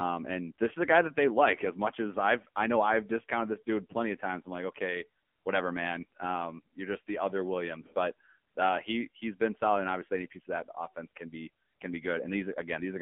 Um, and this is a guy that they like as much as I've I know I've discounted this dude plenty of times. I'm like, okay, whatever, man. Um, you're just the other Williams, but uh, he he's been solid, and obviously any piece of that offense can be can be good. And these again, these are